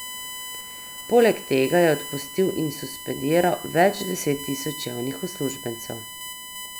Poleg tega je odpustil in suspendiral več deset tisoč javnih uslužbencev.